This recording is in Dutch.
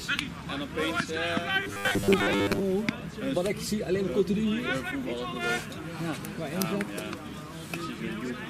En opeens... Uh, Ze voetballen gewoon. Wat ik zie, alleen maar continu. Ja, qua inzet. Ik